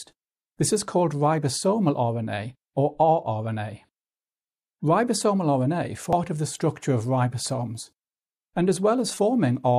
This is called ribosomal RNA, or rRNA. Ribosomal RNA forms part of the structure of ribosomes. And as well as forming